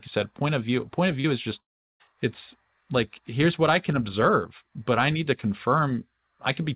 you said point of view point of view is just it's like here's what i can observe but i need to confirm I could be